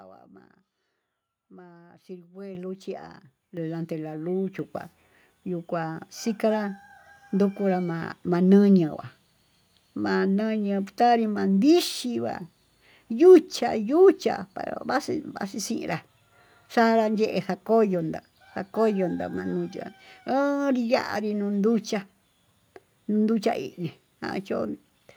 huama'a, ma'a cirngueluu chi'á lelante la luu chupa'a yo'o kuá xika'a nduu kuá ma'a nanda yenguá mandoyo tayii mandixhí xhiva'a yuchi'á yuu ha vaxí vaxíi xinrá xanrá yeján, koyonda jankoyo ndanya hó nrianii nuduu nduchiá nunduchia hí nanyó,